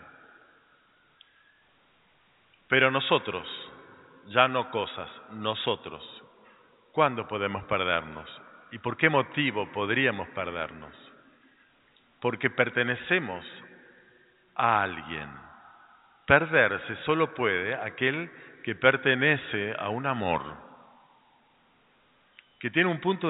Pero nosotros, ya no cosas, nosotros, ¿cuándo podemos perdernos? ¿Y por qué motivo podríamos perdernos? Porque pertenecemos a alguien. Perderse solo puede aquel que pertenece a un amor, que tiene un punto